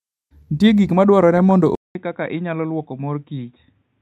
Nitie gik ma dwarore mondo ong'e kaka inyalo lwoko mor kich.